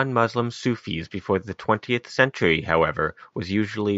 non-Muslim Sufis before the twentieth century, however, was usually